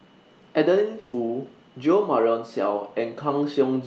Adeline Foo Jo Marion Seow and Kang Siong